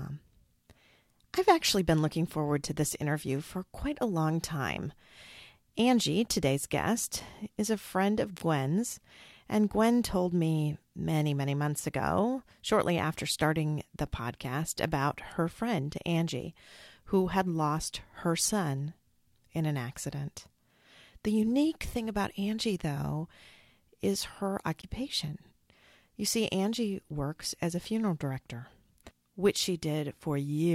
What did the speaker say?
mom. I've actually been looking forward to this interview for quite a long time. Angie, today's guest, is a friend of Gwen's, and Gwen told me many, many months ago, shortly after starting the podcast, about her friend, Angie, who had lost her son in an accident. The unique thing about Angie, though, is her occupation. You see, Angie works as a funeral director, which she did for